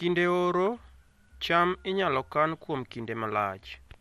kinde oro, cham inyalo kan kuom kinde malach